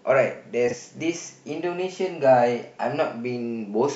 alright there's this Indonesian guy I'm not being boss